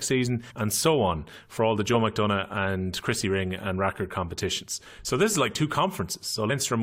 season, and so on for all the Joe McDonagh and Christy Ring and Rackard competitions. So this is like two conferences. So Leinster and